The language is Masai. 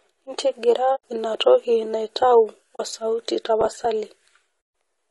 ntigira inatoki naitau osauti tapasali